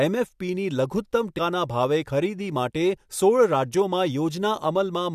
એમએફપીની લઘુતમ ટેકાના ભાવે ખરીદી માટે સોળ રાજ્યોમાં યોજના અમલમાં